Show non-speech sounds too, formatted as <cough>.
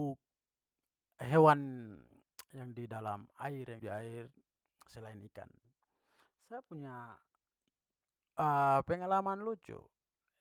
hewan <noise> yang di dalam air yang di air selain ikan. Sa punya <hesitation> pengalaman lucu,